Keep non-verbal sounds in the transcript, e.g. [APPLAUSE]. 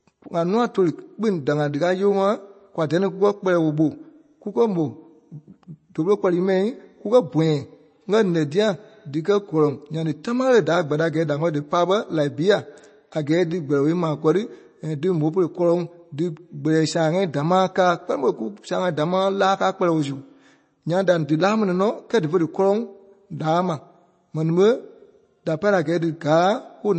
ŋa núa tóli kpîŋ da-ŋai díkaa yɔ́ɔŋa kwa dia ní kùkɛ Kpɛlɛɛ-woo mò kùkɛ mò dóli mò gɔ́lii mai. Kùkɛ pɔ̃yɛ ǹyɛɛ lɛ̀ dia díkɛ kɔ́lɔŋ nyaŋ dí támaa ɣele da kpɛtɛ a kɛɛ dí wɛli dí pa ɓe Laibia, a kɛɛ dí kpɛlɛɛ woo maa kɔri [HESITATION] dí mò pere kɔ́lɔŋ. Dí Kpɛlɛɛ saâi-ŋai dámaa kaa kpɛ́ni fêi kù saâ-ŋai dámaa laa kaa kpɛlɛɛ woo su. Nyaŋ da dílaa mɛni nɔ̀ kɛɛ dífe dí kɔ́lɔŋ da a ma. Mɛni ɓe da pai laa a kɛɛ díkaa kù